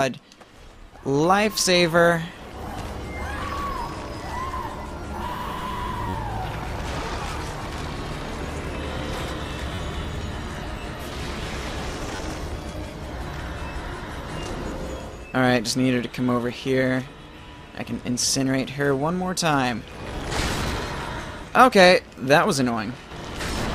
Lifesaver. Alright, just need her to come over here. I can incinerate her one more time. Okay, that was annoying.